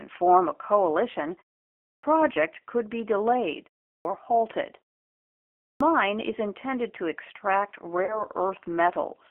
form a coalition, the project could be delayed or halted. The mine is intended to extract rare earth metals,